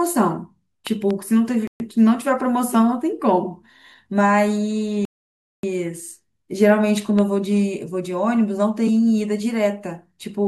promoção. Tipo, se não teve- se não tiver promoção, não tem como. Mas geralmente quando eu vou de, vou de ônibus, não tem ida direta, tipo